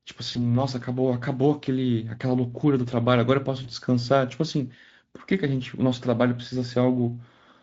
tipo assim, nossa, acabou, acabou aquele, aquela loucura do trabalho, agora eu posso descansar. Tipo assim, por que que a gente, o nosso trabalho precisa ser algo